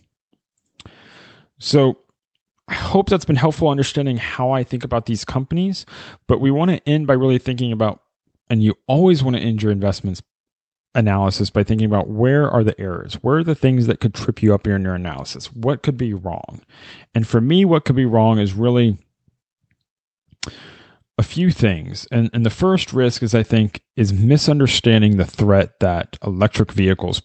So, I hope that's been helpful understanding how I think about these companies, but we want to end by really thinking about and you always want to end your investments analysis by thinking about where are the errors? Where are the things that could trip you up in your analysis? What could be wrong? And for me, what could be wrong is really a few things. And, and the first risk is, I think, is misunderstanding the threat that electric vehicles